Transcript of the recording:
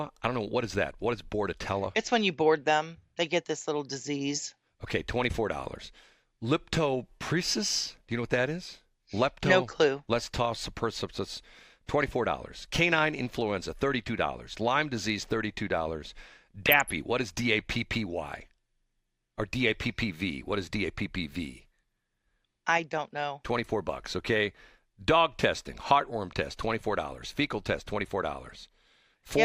I don't know what is that. What is Bordetella? It's when you board them, they get this little disease. Okay, twenty four dollars. Leptopresis. Do you know what that is? Lepto. No clue. Let's toss supersubstance. $24. Canine influenza, $32. Lyme disease, $32. DAPI, what is D A P P Y? or DAPPV. What is DAPPV? I don't know. 24 bucks, okay? Dog testing, heartworm test, $24. Fecal test, $24. Four, yeah,